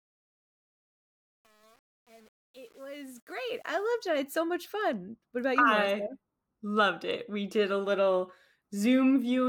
Ratatouille TikTok musical and it was great. I loved it. It's so much fun. What about you? I Martha? loved it. We did a little Zoom